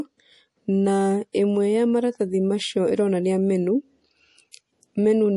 na ĩmwe ya maratathi macio ĩronania menu, menu